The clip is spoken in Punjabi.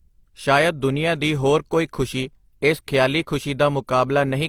ਸ਼ਾਇਦ ਦੁਨੀਆਂ ਦੀ ਹੋਰ ਕੋਈ ਖੁਸ਼ੀ ਏਸ ਖਿਆਲੀ ਖੁਸ਼ੀ ਦਾ ਮੁਕਾਬਲਾ ਨਹੀਂ